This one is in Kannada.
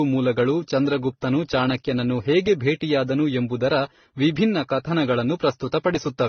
ಮೂಲಗಳು ಚಂದ್ರಗುಪ್ತನು ಚಾಣಕ್ಯನನ್ನು ಹೇಗೆ ಭೇಟಿಯಾದನು ಎಂಬುದರ ವಿಭಿನ್ನ ಕಥನಗಳನ್ನು ಪ್ರಸ್ತುತಪಡಿಸುತ್ತವೆ.